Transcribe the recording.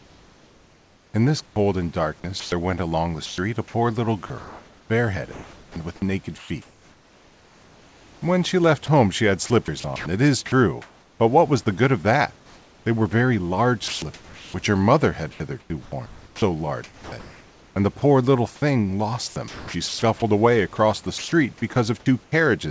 In this cold and darkness, there went along the street a poor little girl, bareheaded and with naked feet. When she left home, she had slippers on, it is true, but what was the good of that? They were very large slippers, which her mother had hitherto worn, so large were they and the poor little thing lost them as she scuffled away across the street because of two carriages